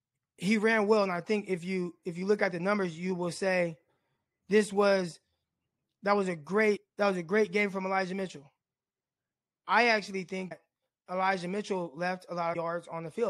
he ran well, and I think if you if you look at the numbers, you will say this was that was a great that was a great game from Elijah Mitchell. I actually think Elijah Mitchell left a lot yards on the field.